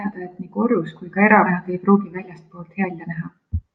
teada, et nii korrus- kui ka eramajad ei pruugi väljastpoolt välja näha.